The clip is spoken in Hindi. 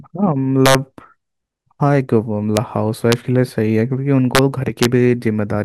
हाँ मतलब हाँ एक वो, मतलब हाउस वाइफ के लिए सही है क्योंकि उनको तो घर की भी जिम्मेदारियां